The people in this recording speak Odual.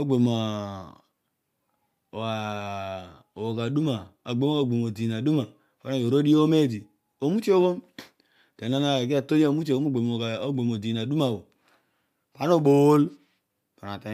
ogbebhiom oog, odiin aduma pan oghi orodii omo eedi omutioyom den anighe atodi amutiom oghiom odiin aduma bho pana obool pana nateeny